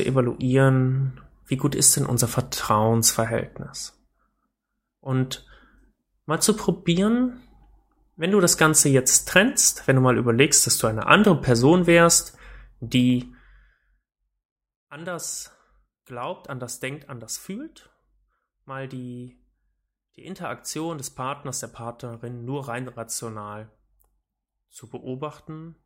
evaluieren, wie gut ist denn unser Vertrauensverhältnis? Und mal zu probieren, wenn du das Ganze jetzt trennst, wenn du mal überlegst, dass du eine andere Person wärst, die anders glaubt, anders denkt, anders fühlt, mal die, die Interaktion des Partners, der Partnerin nur rein rational zu beobachten